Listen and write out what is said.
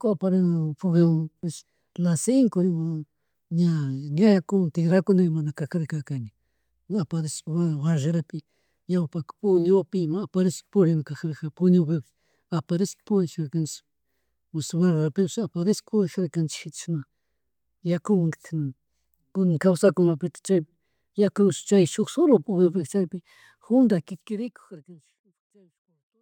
aparina puguiomanpish las cinco ima ña, yakuwan tigrakuni mana ña aparishpa barilpi ñawpaka puguiopi ima aparish purinakajarka puñupipis aparaish pullashkarkanchik, pugllashpa aparish purijarkanchaik chishna yakuwna kuna kawsakunlaka piti chay yakush chay shuk solo puguio karkak junda quichquirikun kajarka chaypish por